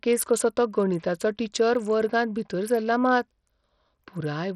कसो तो गणिताचो टीचर वर्गांत भीतर सरला मात, पुराय